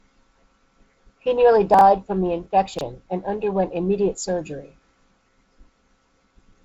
He nearly died from the infection, and underwent immediate surgery.